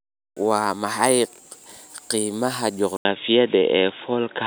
Waa maxay qiimaha juqraafiyeed ee foolkaanaha